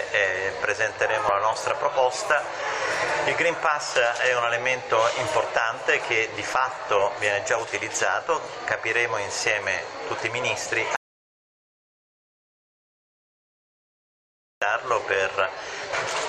eh, presenteremo la nostra proposta. Il Green Pass è un elemento importante che di fatto viene già utilizzato, capiremo insieme tutti i ministri utilizzarlo per